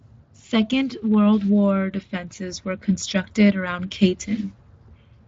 Second World War defences were constructed around Cayton.